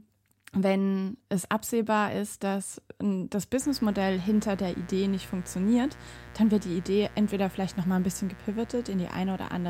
wenn es absehbar ist, dass das Businessmodell hinter der Idee nicht funktioniert, dann wird die Idee entweder vielleicht noch mal ein bisschen gepivotet in die eine oder andere